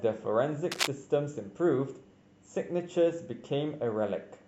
their forensic systems improved signatures became a relic